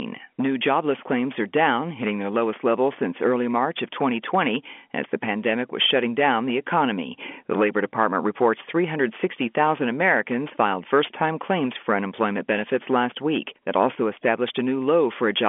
New jobless claims are down, hitting their lowest level since early March of 2020 as the pandemic was shutting down the economy. The Labor Department reports 360,000 Americans filed first time claims for unemployment benefits last week. That also established a new low for a